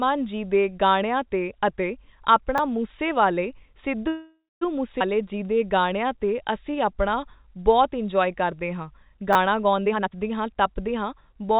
ਮਾਨ ਜੀ ਦੇ ਗਾਣਿਆਂ 'ਤੇ ਅਤੇ ਆਪਣਾ ਮੂਸੇ ਵਾਲੇ ਸਿੱਧੂ ਮੂਸੇਵਾਲੇ ਜੀ ਦੇ ਗਾਣਿਆਂ 'ਤੇ ਅਸੀਂ ਆਪਣਾ ਬਹੁਤ ਇੰਨਜੋਆਏ ਕਰਦੇ ਹਾਂ, ਗਾਣਾ ਗਾਉਂਦੇ ਹਾਂ ਨੱਚਦੇ ਹਾਂ, ਟੱਪਦੇ ਹਾਂ ਬਹੁਤ